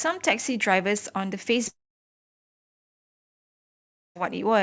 some taxi drivers on the Facebook what it